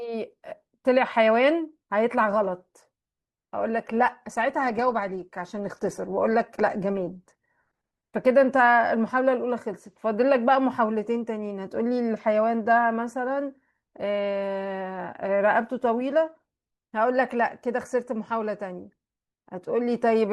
طلع حيوان هيطلع غلط اقول لك لا ساعتها هجاوب عليك عشان نختصر واقول لك لا جماد فكده انت المحاوله الاولى خلصت فاضل لك بقى محاولتين تانيين هتقولي الحيوان ده مثلا آه، آه، رقبته طويله هقول لك لا كده خسرت محاوله تانية هتقولي طيب